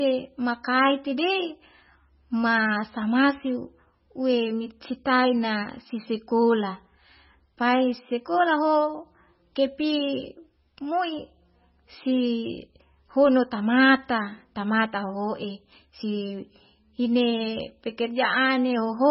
makai tede ma samasiu we mits sitaina sisekola pai sekola ho kepi moi sihono tamata tamata hoho'e si hine pekerjaanne